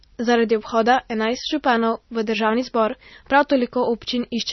Zaradi odhoda enajstih županov v državni zbor prav toliko občin išče